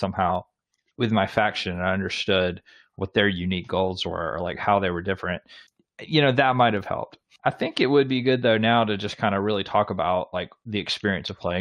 somehow with my faction and I understood what their unique goals were or like how they were different, you know, that might have helped. I think it would be good though now to just kind of really talk about like the experience of playing